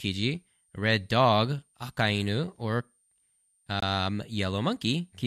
aokiji, red dog, akainu, or um, Yellow Monkey,